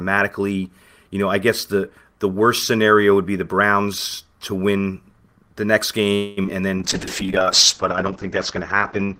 automatically. You know, I guess the the worst scenario would be the Browns to win the next game and then to defeat us, but I don't think that's going to happen.